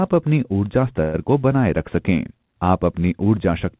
आप अपनी ऊर्जा स्तर को बनाए रख सकें आप अपनी ऊर्जा शक्ति